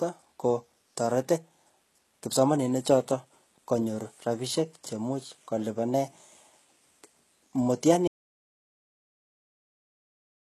ko torete kipsomaninik chotok konyor rabisiek chemuch kolipane mutianik